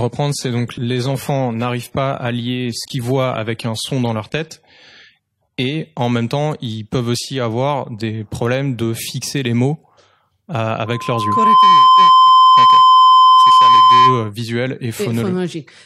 reprendre, c'est donc les enfants n'arrivent pas à lier ce qu'ils voient avec un son dans leur tête. Et en même temps, ils peuvent aussi avoir des problèmes de fixer les mots euh, avec leurs yeux. Correctement, ouais. Ok. C'est ça les deux euh, visuels et phonologiques.